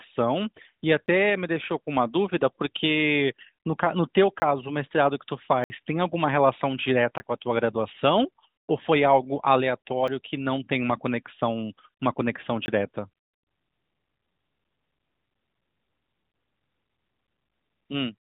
e até me deixou com uma dúvida, porque no, ca- no teu caso, o mestrado que tu faz tem alguma relação direta com a tua graduação ou foi algo aleatório que não tem uma conexão, uma conexão direta? Hum.